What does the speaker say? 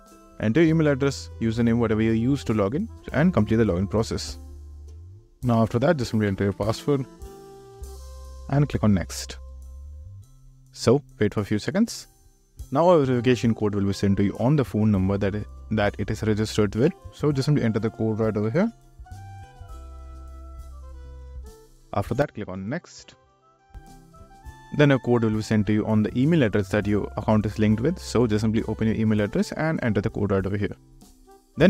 Enter your email address, username, whatever you use to log in, and complete the login process. Now after that, just simply enter your password and click on next. So wait for a few seconds. Now a verification code will be sent to you on the phone number that it, that it is registered with. So just simply enter the code right over here. After that, click on next. Then a code will be sent to you on the email address that your account is linked with. So just simply open your email address and enter the code right over here. Then